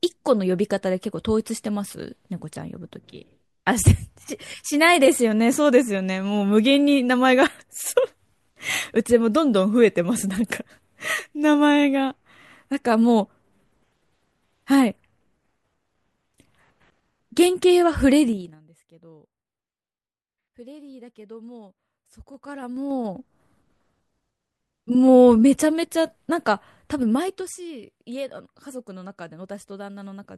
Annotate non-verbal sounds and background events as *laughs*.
一個の呼び方で結構統一してます猫ちゃん呼ぶとき。あ、してし、しないですよね。そうですよね。もう無限に名前が *laughs* そう。うちもどんどん増えてます。なんか *laughs* 名前が。なんかもう、はい。原型はフレディなんですけど、フレディだけども、そこからもう、もうめちゃめちゃ、なんか、多分毎年家の家族の中での私と旦那の中